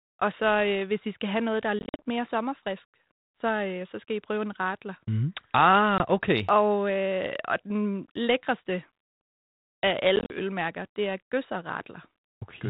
Og så, øh, hvis I skal have noget, der er lidt mere sommerfrisk, så, øh, så skal I prøve en radler. Mm. Mm-hmm. Ah, okay. Og, øh, og den lækreste af alle ølmærker, det er gøsserradler. Okay.